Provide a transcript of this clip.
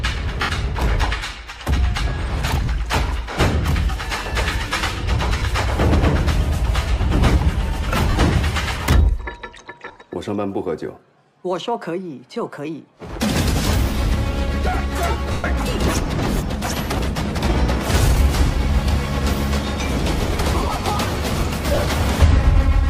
我上班不喝酒。我说可以就可以。快点